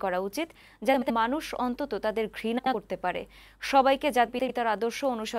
করা উচিত যাতে মানুষ অন্তত তাদের ঘৃণা করতে পারে সবাইকে জাতির পিতার আদর্শ অনুসরণের